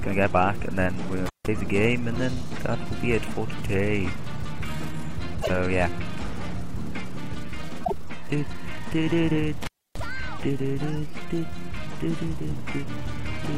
going to get back and then we're going save the game and then that will be it for today so yeah